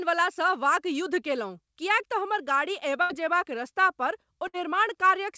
सँ वाकयुद्ध कयलहुँ किएक तँ हमर गाड़ी अयबा जयबाक रास्ता पर ओ निर्माण कार्यक